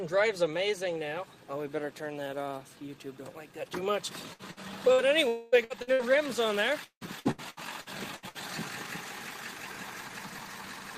and drives amazing now. Oh, we better turn that off. YouTube don't like that too much. But anyways, I got the new rims on there.